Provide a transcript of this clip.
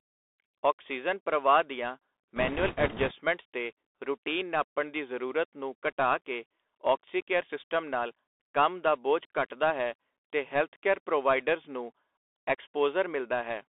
oxygen ਪ੍ਰਵਾਹ ਦੀਆਂ manual adjustments ਤੇ ਰੂਟੀਨ ਨਾਪਣ ਦੀ ਜ਼ਰੂਰਤ ਨੂੰ ਘਟਾ ਕੇ ਆਕਸੀਕੇਅਰ ਸਿਸਟਮ ਨਾਲ ਕੰਮ ਦਾ ਬੋਝ ਘਟਦਾ ਹੈ ਤੇ ਹੈਲਥਕੇਅਰ ਪ੍ਰੋਵਾਈਡਰਸ ਨੂੰ ਐਕਸਪੋਜ਼ਰ ਮਿਲਦਾ ਹੈ